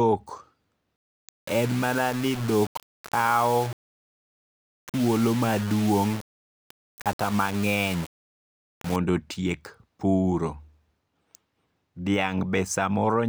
dhok en mana ni dhok kawo thuolo maduong' kata mang'eny mondo otiek puro, dhiang' be samoro